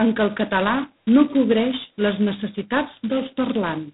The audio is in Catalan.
en què el català no cobreix les necessitats dels parlants.